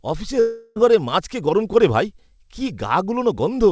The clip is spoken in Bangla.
অফিসের রান্নাঘরে মাছ কে গরম করে ভাই? কী গা গুলানো গন্ধ!